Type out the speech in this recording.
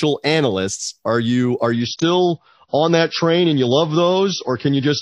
analysts, are you are you still on that train and you love those, or can you just